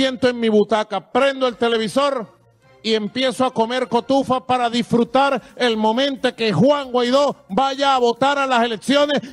siento en mi butaca, prendo el televisor y empiezo a comer cotufa para disfrutar el momento que Juan Guaidó vaya a votar a las elecciones